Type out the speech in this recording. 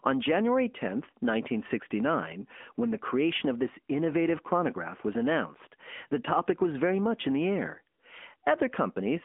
On January 10, 1969, when the creation of this innovative chronograph was announced, the topic was very much in the air. Other companies